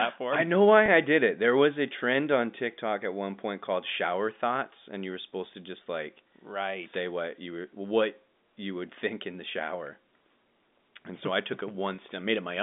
platform. I know why I did it. There was a trend on TikTok at one point called shower thoughts, and you were supposed to just like right say what you were what you would think in the shower. And so I took it one step, made it my